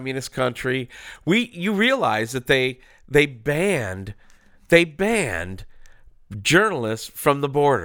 communist country. We you realize that they they banned they banned journalists from the border.